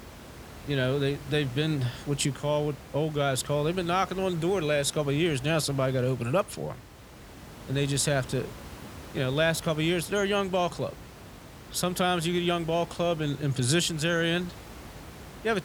you know they they've been what you call what old guys call they've been knocking on the door the last couple of years. Now somebody got to open it up for them, and they just have to, you know, last couple of years they're a young ball club. Sometimes you get a young ball club in, in positions they're in. You have a